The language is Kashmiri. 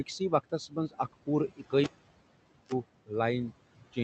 أکسی وقتس منٛز اکھ پوٗرٕ اِکٲی چھُ لائن